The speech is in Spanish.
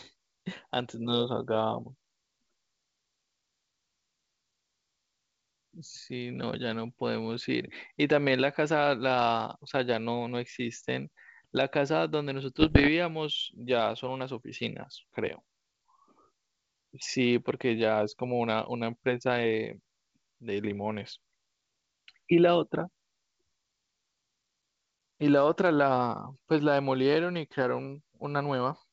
antes no nos ahogábamos. Sí, no, ya no podemos ir. Y también la casa, la, o sea, ya no, no existen. La casa donde nosotros vivíamos ya son unas oficinas, creo. Sí, porque ya es como una, una empresa de, de limones. Y la otra, y la otra la, pues la demolieron y crearon una nueva.